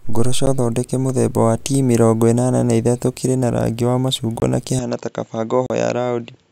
Ngoroco thondeke mũthemba wa T83 kĩrĩ na rangi wa macungwa na kĩhaana ta kabangoho ya raũdi.